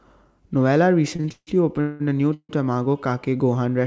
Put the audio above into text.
Novella recently opened A New Tamago Kake Gohan